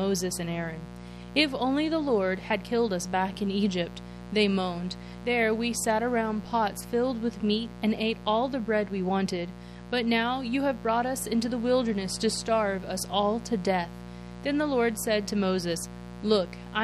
Moses and Aaron. If only the Lord had killed us back in Egypt, they moaned. There we sat around pots filled with meat and ate all the bread we wanted. But now you have brought us into the wilderness to starve us all to death. Then the Lord said to Moses, Look, I